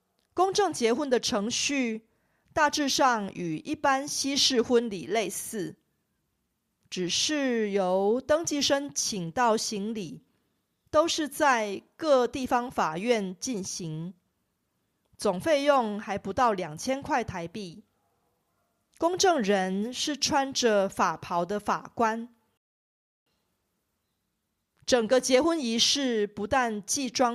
公证结婚的程序大致上与一般西式婚礼类似，只是由登记申请到行礼，都是在各地方法院进行，总费用还不到两千块台币。公证人是穿着法袍的法官。整个结婚仪式不但既庄